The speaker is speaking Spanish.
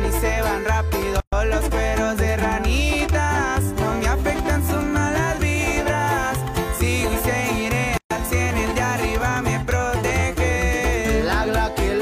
los cueros de ranitas no me afectan sus malas vibras. Sigo y seguiré al cien, el de arriba me protege. La Glock y